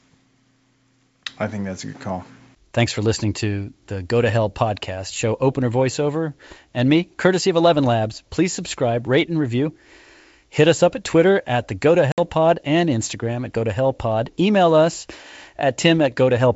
I think that's a good call. Thanks for listening to the Go to Hell podcast show, opener voiceover, and me, courtesy of Eleven Labs. Please subscribe, rate, and review. Hit us up at Twitter at the Go to Hell Pod and Instagram at Go to Hell Pod. Email us at tim at go to hell